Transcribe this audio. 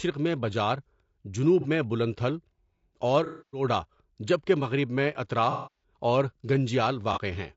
مشرق میں بجار، جنوب میں بلند تھل اور روڈہ جبکہ مغرب میں اتراء اور گنجیال واقع ہیں.